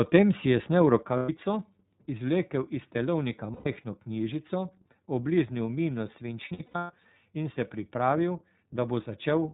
Potem si je snel rokavico, izvlekel iz telovnika majhno knjižico, obliznil mino svinčnika in se pripravil, da bo začel